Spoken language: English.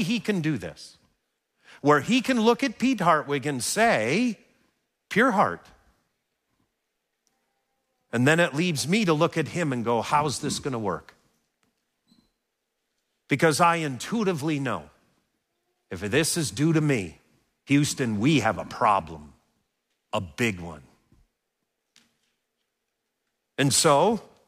he can do this. Where he can look at Pete Hartwig and say, Pure heart. And then it leaves me to look at him and go, How's this going to work? Because I intuitively know if this is due to me, Houston, we have a problem, a big one. And so,